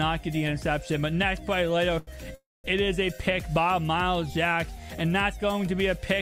not get the interception. But next play later, it is a pick by Myles Jack and that's going to be a pick